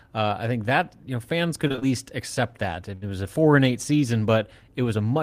Uh, I think that you know fans could at least accept that. I mean, it was a four and eight season, but it was a much